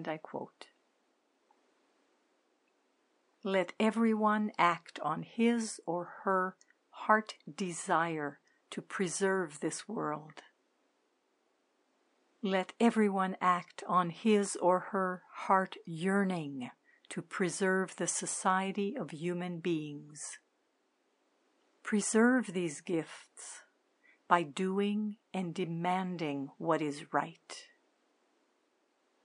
I quote let everyone act on his or her heart desire to preserve this world. Let everyone act on his or her heart yearning to preserve the society of human beings. Preserve these gifts by doing and demanding what is right.